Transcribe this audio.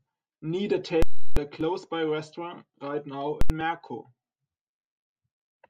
need a table a close-by restaurant right now in Marco